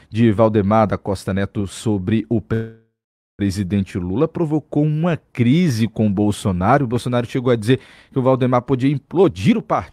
de Valdemar da Costa Neto sobre o presidente Lula provocou uma crise com o Bolsonaro. O Bolsonaro chegou a dizer que o Valdemar podia implodir o